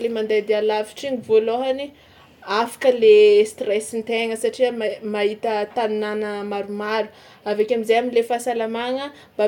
le mandeha dia lavitra iny voalôhany afaka le stressen-tegna satria ma- mahita tanàna maromaro, avy ake am'zay am'le fahasalamagna mba